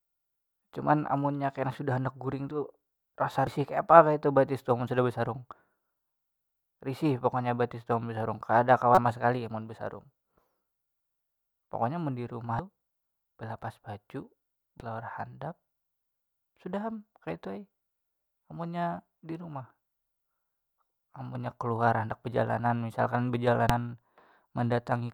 cuman amunnya kena sudah handak guring tu rasa risih kayapa batis tu amun sudah besarung risih pokoknya batis tu mun besarung kada kawa sama sekali mun besarung pokoknya mun dirumah tu belapas baju beselawar handap sudah am kayatu ai amunnya dirumah, amunnya kaluar handak bejalanan misalkan bajalanan mendatangi